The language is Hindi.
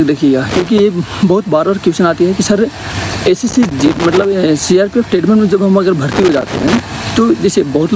तक देखिएगा क्योंकि ये बहुत बार बार क्वेश्चन आती है कि सर एस मतलब सी आर पी में जब हम अगर भर्ती हो जाते हैं तो जैसे बहुत